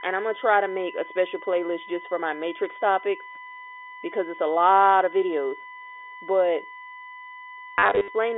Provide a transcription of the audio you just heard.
and I'm going to try to make a special playlist just for my matrix topics because it's a lot of videos. But I've explained